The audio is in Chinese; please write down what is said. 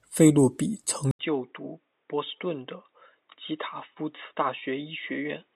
费洛比曾就读波士顿的及塔夫茨大学医学院。